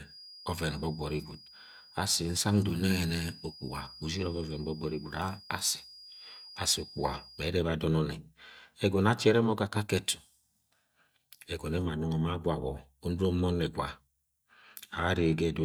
ujiri-e-ọvẹn gbogbori gwud asi nsang ndot nẹ yẹnẹ okpukga usiri covẹn gbọgbọri gwud a-asi asi okpuga mẹ ẹrẹbẹ adọn ọnnẹ ẹgọnọ achẹvẹ mo̠ ga akake, etu ẹgọnọ ma nungo ma gwawo̠ oonuron oma o̠ne̠gwu are ga ẹdudu